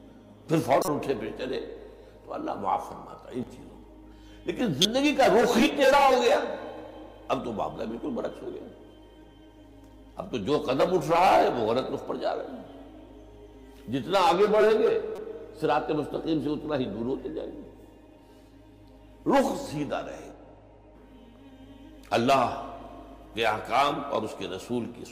फिर फौरन उठे फिर चले तो अल्लाह माफ़ फरमाता इन चीज़ों लेकिन जिंदगी का रुख ही टेढ़ा हो गया अब तो मामला बिल्कुल बरक्स हो गया अब तो जो कदम उठ रहा है वो गलत रुख पर जा रहे हैं जितना आगे बढ़ेंगे सिरात मुस्तकीम से उतना ही दूर होते जाएंगे रुख सीधा रहे अल्लाह के अहकाम और उसके रसूल की